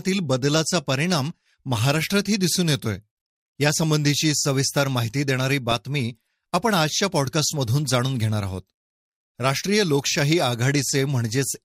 बदलाचा परिणाम महाराष्ट्रातही दिसून येतोय यासंबंधीची सविस्तर माहिती देणारी बातमी आपण आजच्या पॉडकास्टमधून जाणून घेणार आहोत राष्ट्रीय लोकशाही आघाडीचे म्हणजेच